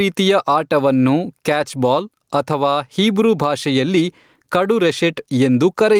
ರೀತಿಯ ಆಟವನ್ನು ಕ್ಯಾಚ್ಬಾಲ್, ಅಥವಾ ಹೀಬ್ರೂ ಭಾಷೆಯಲ್ಲಿ, ಕಡುರೆಶೆಟ್ ಎಂದು